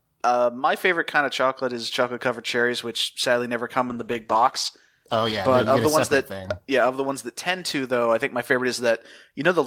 uh, my favorite kind of chocolate is chocolate covered cherries, which sadly never come in the big box. Oh yeah, But of the ones that thing. yeah, of the ones that tend to though, I think my favorite is that you know the